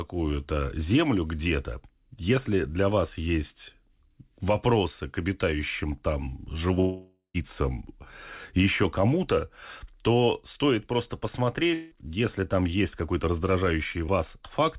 какую-то землю где-то, если для вас есть вопросы к обитающим там животным, птицам еще кому-то, то стоит просто посмотреть, если там есть какой-то раздражающий вас фактор,